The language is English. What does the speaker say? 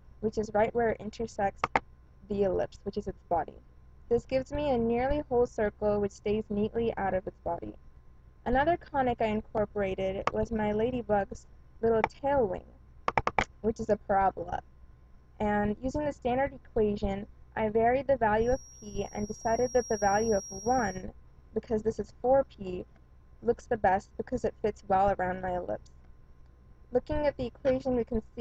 which is right where it intersects the ellipse, which is its body. This gives me a nearly whole circle which stays neatly out of its body. Another conic I incorporated was my ladybug's little tail wing, which is a parabola. And using the standard equation, I varied the value of p and decided that the value of 1, because this is 4p, looks the best because it fits well around my ellipse. Looking at the equation, we can